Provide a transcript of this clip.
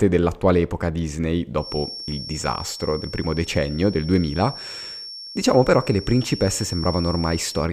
dell'attuale epoca Disney, dopo il disastro del primo decennio, del 2000, diciamo però che le principesse sembravano ormai storia